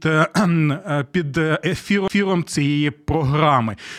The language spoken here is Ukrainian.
е, е, під ефіром цієї програми.